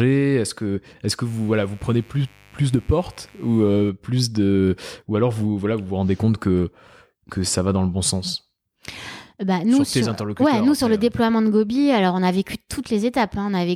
changer. Est-ce que, est-ce que vous, voilà, vous prenez plus, plus de portes ou plus de, ou alors vous, voilà, vous vous rendez compte que que ça va dans le bon sens euh, bah, nous, sur, Ouais, nous, sur le hein. déploiement de Gobi, alors on a vécu toutes les étapes. Hein. On a